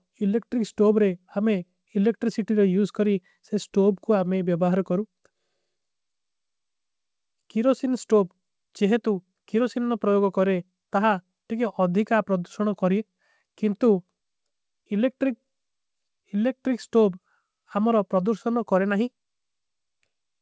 କେମା electric stove କେମା electric stove କେମା ଇଲେକ୍ଟ୍ରିକ। ସ୍ଟୋବ କେମା ଇଲେକ୍ଟ୍ରିକ ସ୍ଟୋବ କେମା ଇଲେକ୍ଟ୍ରିକ ସ୍ଟୋବ କେମା। ଇଲେକ୍ଟ୍ରିକ ସ୍ଟୋବ କେମା ଇଲେକ୍ଟ୍ରିକ ସ୍ଟୋବ କେମା ଇଲେକ୍ଟ୍ରିକ।